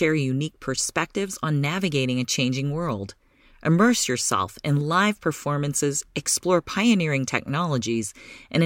unique perspectives on navigating a changing world. Immerse yourself in live performances, explore pioneering technologies, and